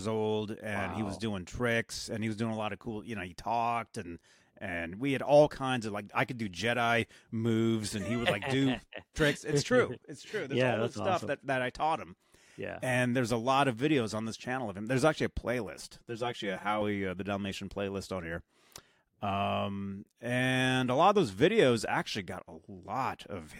old, and wow. he was doing tricks, and he was doing a lot of cool. You know, he talked and and we had all kinds of like I could do Jedi moves, and he would like do tricks. It's true, it's true. There's yeah, all this stuff awesome. that that I taught him. Yeah, and there's a lot of videos on this channel of him. There's actually a playlist. There's actually a Howie uh, the Dalmatian playlist on here. Um, and a lot of those videos actually got a lot of